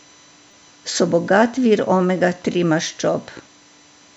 So bogat vir omega tri maščob.